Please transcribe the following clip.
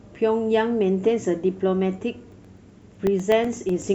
Pyongyang maintains a diplomatic presence in